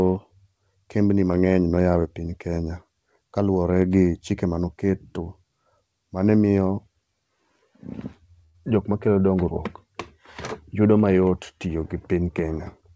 kembni mang'eny noyau e piny Kenya kaluore gi chike manoketo. Manemio jok makelo dongrwuok yudo mayot tio gi piny Kenya.